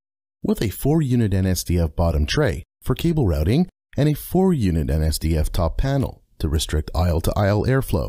with a 4-unit NSDF bottom tray for cable routing and a 4-unit NSDF top panel to restrict aisle-to-aisle -aisle airflow.